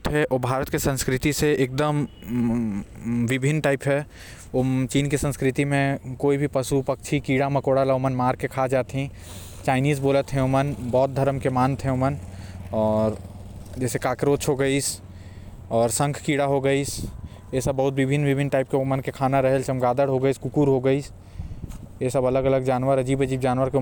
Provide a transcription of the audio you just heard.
आऊ भारत के संस्कृति म बहुत अंतर हाथे जैसे चीन म रिवाज है। के कोनो जानवर मन ला ओमन मार के खा जाते आऊ भारत के संस्कृति हे की पशु पक्षी ल भी पूजते। साथ ही यहां के है की दाल चावल म पेट भरते आऊ चीन म चाउमिन